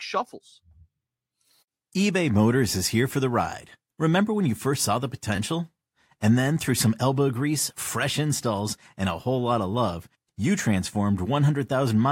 shuffles. eBay Motors is here for the ride. Remember when you first saw the potential? And then through some elbow grease, fresh installs, and a whole lot of love, you transformed 100,000